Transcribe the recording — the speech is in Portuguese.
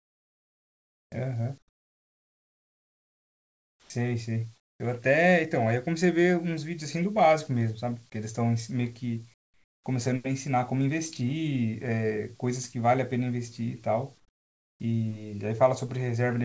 Aham, Sei, sei. Eu até, então, aí eu comecei a ver uns vídeos, assim, do básico mesmo, sabe? Porque eles estão meio que começando a ensinar como investir, é, coisas que vale a pena investir e tal. E aí fala sobre reserva de